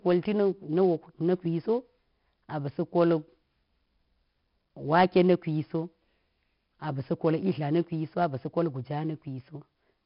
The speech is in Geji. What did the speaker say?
kolti na̱ kwi so, a ba̱sa̱ kol wake na̱ kwi so, aba̱ sa̱ kol idla na̱ kwi so, a ba̱ sa̱ kol guja na̱ kwi so,